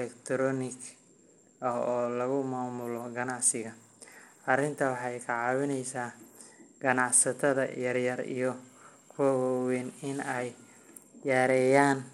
elektaroonik ah oo lagu maamulo ganacsiga. Arrintani waxay ka caawinaysaa ganacsatada yaryar iyo kuwa waaweynba in ay yareeyaan